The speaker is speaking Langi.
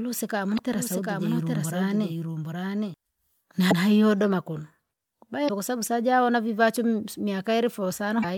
volusika? Munotera sauti jairumbura rane, naiyodoma kuno, kabayo kasabu sajaona vivacho m- ms- miaka ilifoo sana kayi,